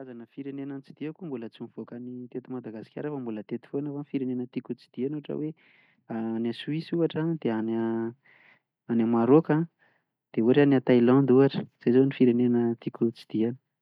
Karazana firenena notsidiako: mbola tsy nivoaka ny teto madagasikara aho fa mbola teto foana fa ny firenena tiako hotsidihana ohatra hoe any Suisse ohatra dia any a any a Maroc, dia ohatra hoe any Thaïlande ohatra, izay zao no firenena tiako hotsidihana.